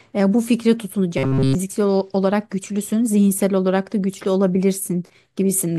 e, bu fikre tutunacağım. Hani fiziksel ol- olarak güçlüsün, zihinsel olarak da güçlü olabilirsin gibisinden